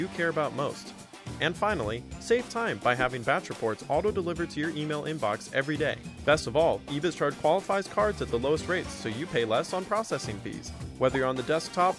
you care about most. And finally, save time by having batch reports auto-delivered to your email inbox every day. Best of all, EBizCharge qualifies cards at the lowest rates so you pay less on processing fees. Whether you're on the desktop